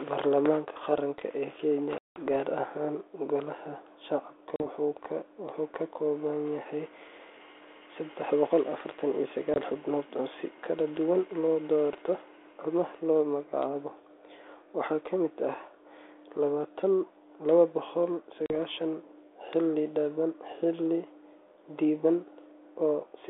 Baarlamaanka Qaranka ee Kenya, gaar ahaan Golaha Shacabka, wuxuu ka kooban yahay sedex boqol afartan iyo sagal xubnood oo si kala duwan loo doorto ama loo magacaabo. Waxaa ka mid ah laba boqol iyo sagashan xildhibaan oo si